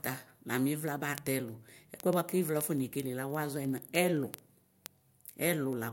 lamɛ ɩvlɔ abatɛlʋ ɛkʋɛ bʋakʋ ɩvlɔ akɔnakelela wazɔ nʋ ɛlʋ ɛlʋ lakʋ